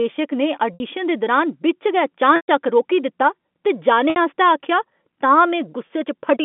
निर्देशक ने आडीशन दे दुरान बिच्च गै चानचक्क रोकी दित्ता ते जाने आस्तै आखेआ तां में गुस्से च फटी